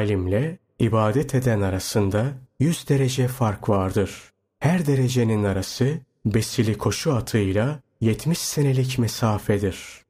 Alimle ibadet eden arasında yüz derece fark vardır. Her derecenin arası besili koşu atıyla 70 senelik mesafedir.